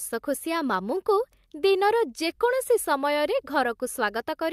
ହସଖୁସିଆ ମାମୁଁଙ୍କୁ ଦିନର ଯେକୌଣସି ସମୟରେ ଘରକୁ ସ୍ୱାଗତ କରି